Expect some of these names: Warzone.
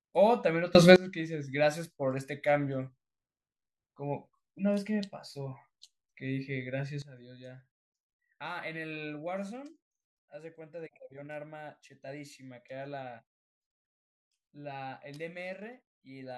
O también otras veces que dices, gracias por este cambio. Como una vez que me pasó, que dije, gracias a Dios ya. Ah, en el Warzone, haz de cuenta de que había un arma chetadísima, que era la, la, el DMR y